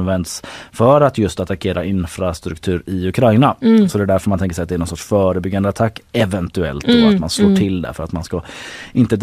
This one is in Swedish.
används för att just attackera infrastruktur i Ukraina. Mm. Så det är därför man tänker sig att det är någon sorts förebyggande attack eventuellt mm. att man slår mm. till till där för att man ska inte